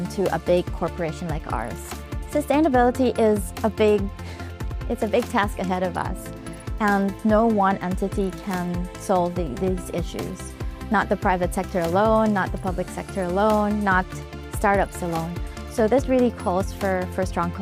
into a big corporation like ours. Sustainability is a big it's a big task ahead of us, and no one entity can solve the, these issues. Not the private sector alone, not the public sector alone, not startups alone. So this really calls for, for strong